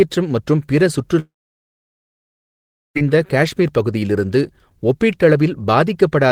மலையேற்றம் மற்றும் பிற சுற்றுலா நிறைந்த காஷ்மீர் பகுதியிலிருந்து, ஒப்பீட்டளவில் பாதிக்கப்படாத